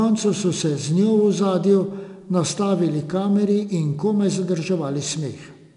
koncu so se z njo v ozadju nastavili kameri in komaj zadrževali smeh.